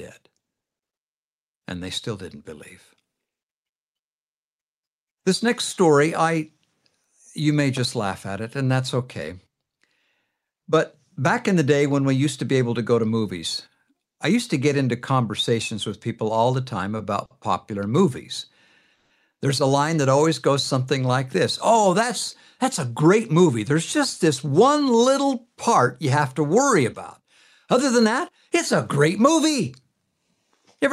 dead, and they still didn't believe. This next story, I you may just laugh at it, and that's okay. But back in the day when we used to be able to go to movies, I used to get into conversations with people all the time about popular movies. There's a line that always goes something like this Oh, that's, that's a great movie. There's just this one little part you have to worry about. Other than that, it's a great movie. You ever